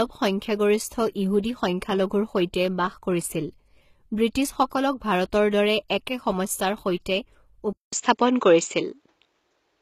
সংখ্যাগৰিষ্ঠ ইহুদী সংখ্যালঘুৰ সৈতে বাস কৰিছিল, ব্ৰিটিছসকলক ভাৰতৰ দৰে একে সমস্যাৰ সৈতে উপস্থাপন কৰিছিল।